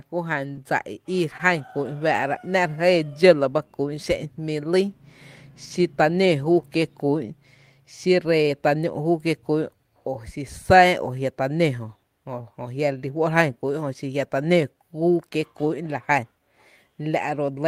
kú jan dsa i íí re jan kú’n re fáá’ra ‘nⱥ’ re jɇɇ dxó lɇ bá kú’n xé’n jmíí lýn, xi ta nǿǿ júú kiéé’ kú’n, xí ree ta nü’ júú kiéé’ kú’n po xí san o jia’ ta nǿǿ jö, jö jia’ re lí fó’ re ján kú’n jö xi jia’ ta nǿǿ júú kiéé’ kú’n la jan, la’ ro re